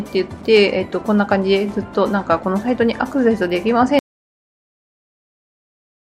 て言って、えっ、と、こんな感じでずっとなんかこのサイトにアクセスできませ